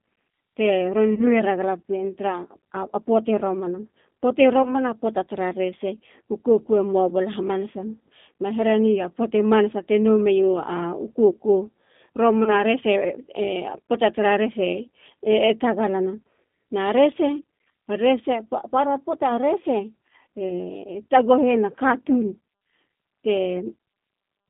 teron nowera galapien tara a poati romana. Poati romana. poati romana poata tara rese. u koko emoa bala hamanasa. ma herenia poti manasateno mio a koko. romana rese e. poata tara rese e tagalana. na rese. a rese para poata. a rese e taguheyena katun te